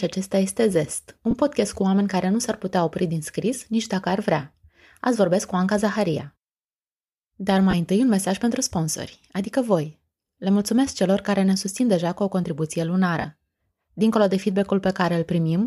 acesta este Zest, un podcast cu oameni care nu s-ar putea opri din scris nici dacă ar vrea. Azi vorbesc cu Anca Zaharia. Dar mai întâi un mesaj pentru sponsori, adică voi. Le mulțumesc celor care ne susțin deja cu o contribuție lunară. Dincolo de feedback-ul pe care îl primim,